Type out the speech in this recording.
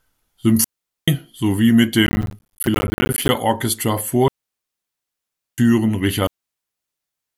Symphonie sowie mit dem Philadelphia Orchestra Vorspiele Ouvertüren Richard